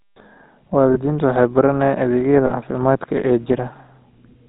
Waalidiintu waxay baranayaan adeegyada caafimaadka ee jira.